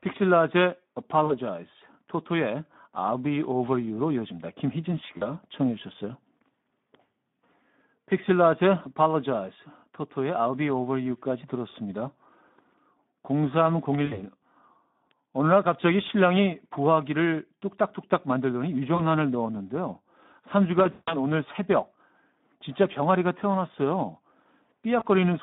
픽실라즈의 Apologize, 토토의 I'll Be Over You로 이어집니다. 김희진 씨가 청해 주셨어요. 픽실라즈의 Apologize, 토토의 I'll Be Over You까지 들었습니다. 0301님, 어느 날 갑자기 신랑이 부화기를 뚝딱뚝딱 만들더니 유정란을 넣었는데요. 3주가 지난 오늘 새벽 진짜 병아리가 태어났어요. 삐약거리는